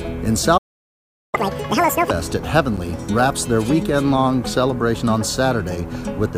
In South Lake, the Hello Snowfest at Heavenly wraps their weekend long celebration on Saturday with their